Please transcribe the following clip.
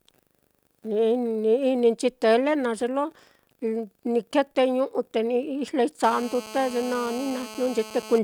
ni-ni ininchi tele naá lo ye lo ni kee teñu'u te ni ijloi santu, te ye naá ni jninchi te